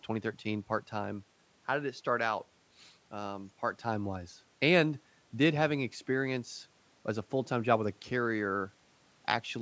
2013 part time. How did it start out um, part time wise? And did having experience as a full time job with a carrier actually